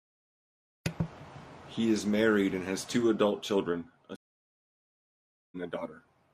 He is married and has two adult children, a and daughter.